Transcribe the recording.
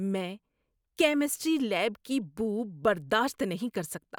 میں chemistry lab کی بو برداشت نہیں کر سکتا۔